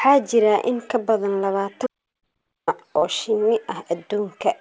Waxaa jira in ka badan labaatan nooc oo shinni ah adduunka.